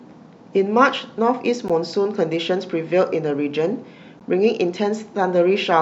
in March northeast monsoon conditions prevailed in the region bringing intense thundery showers